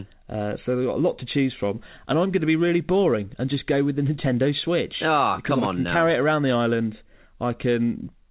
uh, so they've got a lot to choose from. And I'm going to be really boring and just go with the Nintendo Switch. Ah, oh, come I on, can now. carry it around the island. I can.